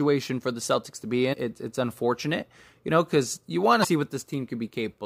situation for the Celtics to be It's it's unfortunate, you know, because you want see what this team could be capable